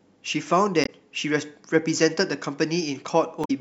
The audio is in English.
she found that she represented the company in court only he